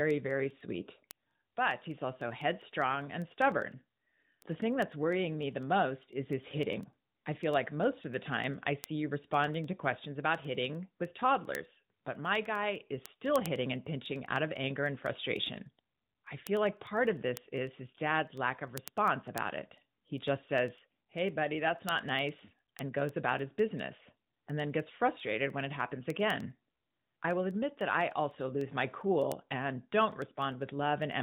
very, very sweet but he's also headstrong and stubborn. The thing that's worrying me the most is his hitting. I feel like most of the time I see you responding to questions about hitting with toddlers, but my guy is still hitting and pinching out of anger and frustration. I feel like part of this is his dad's lack of response about it. He just says, Hey, buddy, that's not nice, and goes about his business, and then gets frustrated when it happens again. I will admit that I also lose my cool and don't respond with love and